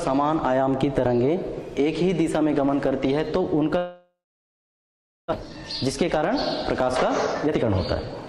समान आयाम की तरंगे एक ही दिशा में गमन करती है तो उनका जिसके कारण प्रकाश का व्यतिकरण होता है